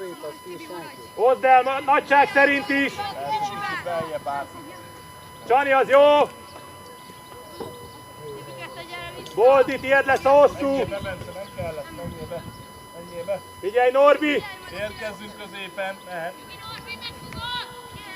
az ki, senki. Hozd el nagyság szerint is! Csani, az jó! Boldi, tiéd lesz a hosszú! Figyelj, Norbi! Érkezzünk középen, mehet. Norbi, megfogod! Gyere,